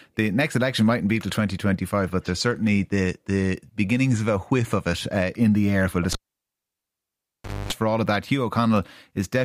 the next election mightn't be till twenty twenty five, but there's certainly the the beginnings of a whiff of it uh, in the air. If we'll describe for all of that. Hugh O'Connell is